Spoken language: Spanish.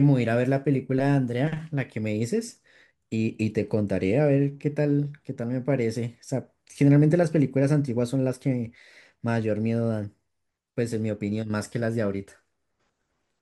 me voy a ir a ver la película de Andrea, la que me dices, y, y te contaré a ver qué tal, qué tal me parece. O sea, generalmente las películas antiguas son las que mayor miedo dan, pues en mi opinión, más que las de ahorita.